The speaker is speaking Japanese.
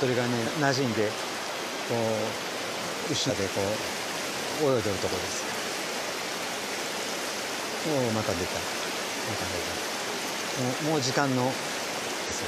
それがねな馴染んでこう一緒でこう泳いでるとこですおおまた出たまた出たもうもう時間の問すよ